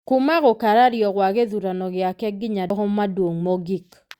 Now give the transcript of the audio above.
kuuma gũkarario gwa gĩthurano gĩake nginya Doho Maduong' Mogik.